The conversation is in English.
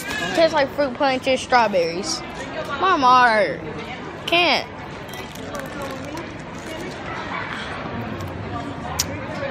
tastes like fruit punch and strawberries. My mom can't.